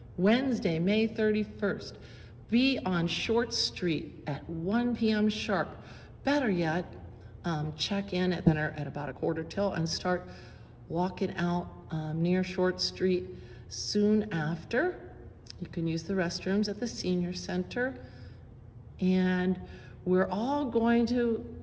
Wednesday, May 31st. Be on Short Street at 1 p.m. sharp. Better yet, um, check in at Center at about a quarter till and start walking out um, near Short Street soon after you can use the restrooms at the senior center. And we're all going to